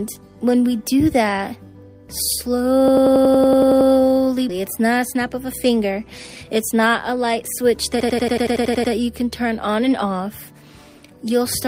when we do that, slowly It's not a snap of a finger, it's not a light switch that you can turn on and off. You'll start